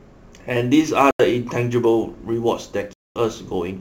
and these are the intangible rewards that us going